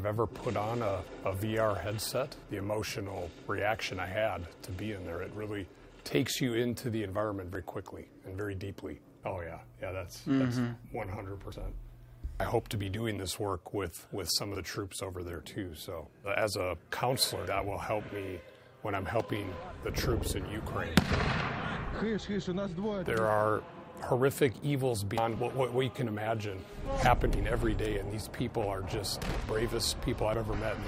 ever put on a, a VR headset, the emotional reaction I had to be in there, it really takes you into the environment very quickly and very deeply. Oh yeah, yeah, that's mm -hmm. that's 100%. Mm-hmm. I hope to be doing this work with with some of the troops over there too. So as a counselor, that will help me when I'm helping the troops in Ukraine. There are horrific evils beyond what, what, we can imagine happening every day. And these people are just bravest people I've ever met in